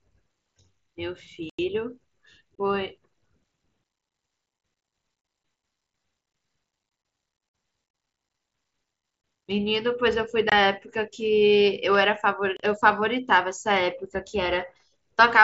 Meu filho foi. Menino, pois eu fui da época que eu era favor... eu favoritava essa época que era.